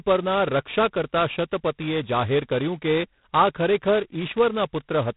પરના રક્ષા કરતા શતપતિએ જાહેર કર્યું કે, 'આ ખરેખર ઇશ્વરના પુત્ર